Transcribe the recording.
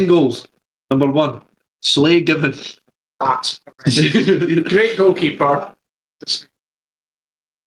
goals, number one, Slay Given. That's great goalkeeper.